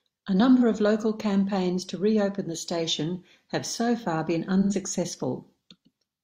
A number of local campaigns to re-open the station have so far been unsuccessful.